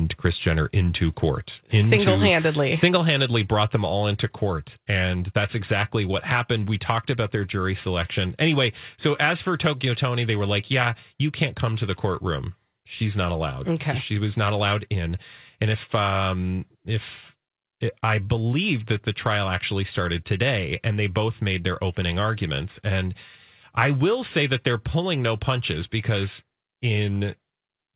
Kris Jenner into court. single-handedly. Single-handedly brought them all into court. And that's exactly what happened. We talked about their jury selection. Anyway, so as for Tokyo Toni, they were like, yeah, you can't come to the courtroom. She's not allowed. Okay. She was not allowed in. And if, um, if, I believe that the trial actually started today and they both made their opening arguments. And I will say that they're pulling no punches because in